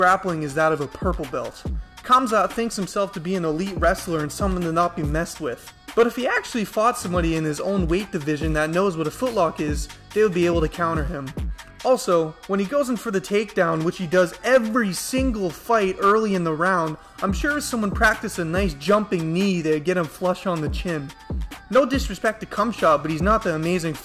grappling is that of a purple belt. Khamzat thinks himself to be an elite wrestler and someone to not be messed with. But if he actually fought somebody in his own weight division that knows what a footlock is, they would be able to counter him. Also, when he goes in for the takedown, which he does every single fight early in the round, I'm sure someone practiced a nice jumping knee that get him flush on the chin. No disrespect to Khamzat, but he's not the amazing